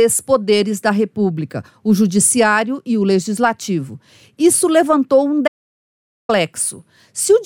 três poderes da República, o Judiciário e o Legislativo. Isso levantou um complexo. Se o